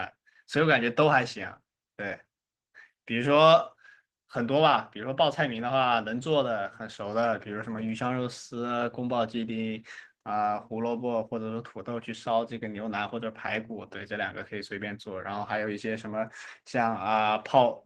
所以我感觉都还行。对。比如说很多吧，比如说报菜名的话，能做的很熟的，比如什么鱼香肉丝啊、宫保鸡丁啊、胡萝卜或者说土豆去烧这个牛腩或者排骨，对，这两个可以随便做。然后还有一些什么像啊、泡